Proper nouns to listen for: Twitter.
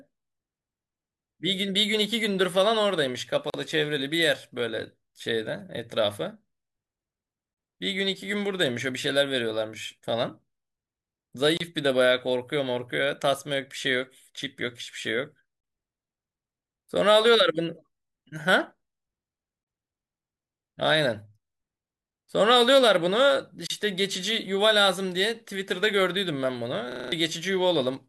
Bir gün bir gün iki gündür falan oradaymış. Kapalı çevreli bir yer böyle şeyde etrafı. Bir gün iki gün buradaymış. O bir şeyler veriyorlarmış falan. Zayıf bir de bayağı korkuyor morkuyor. Tasma yok bir şey yok. Çip yok hiçbir şey yok. Sonra alıyorlar bunu. Ha? Aynen. Sonra alıyorlar bunu işte geçici yuva lazım diye Twitter'da gördüydüm ben bunu. geçici yuva olalım